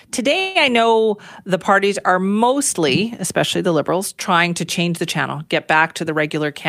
today, I know the parties are mostly, especially the liberals, trying to change the channel, get back to the regular